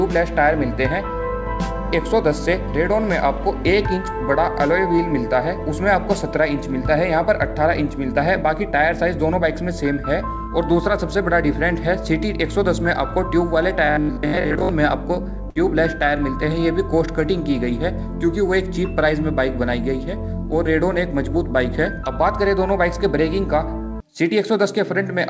tubeless tyre मिलते हैं 110 से रेडोन में आपको एक इंच बड़ा अलोय व्हील मिलता है उसमें आपको 17 इंच मिलता है यहाँ पर 18 इंच मिलता है बाकी टायर साइज दोनों बाइक्स में सेम है और दूसरा सबसे बड़ा डिफरेंट है सिटी 110 में आपको ट्यूब वाले टायर मिलते हैं रेडोन में आपको ट्यूबलेस टायर मिलते हैं ये भी कॉस्ट कटिंग की गई है क्योंकि वो एक चीप प्राइस में बाइक बनाई गई है और रेडोन एक मजबूत बाइक है अब बात करें दोनों बाइक्स के ब्रेकिंग का सिटी 110 के फ्रंट में